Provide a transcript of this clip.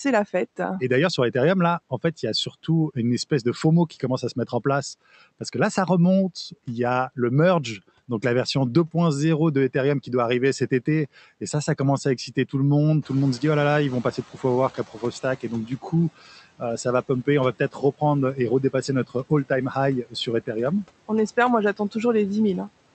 la fête. Et d'ailleurs, sur Ethereum, là, en fait, il y a surtout une espèce de FOMO qui commence à se mettre en place. Parce que là, ça remonte, il y a le merge, donc la version 2.0 de Ethereum qui doit arriver cet été. Et ça, ça commence à exciter tout le monde. Tout le monde se dit, oh là là, ils vont passer de Proof of Work à Proof of Stack. Et donc, du coup, ça va pumper. On va peut-être reprendre et redépasser notre all-time high sur Ethereum. On espère, moi j'attends toujours les 10 000. Hein.